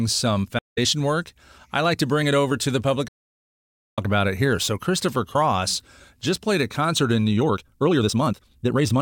some foundation work, I like to bring it over to the public talk about it here. So Christopher Cross just played a concert in New York earlier this month that raised money